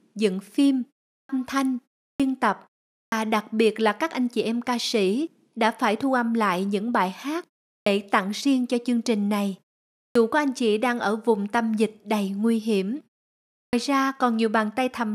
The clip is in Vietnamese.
dựng phim, âm thanh, biên tập và đặc biệt là các anh chị em ca sĩ đã phải thu âm lại những bài hát để tặng riêng cho chương trình này. Dù có anh chị đang ở vùng tâm dịch đầy nguy hiểm, ngoài ra còn nhiều bàn tay thầm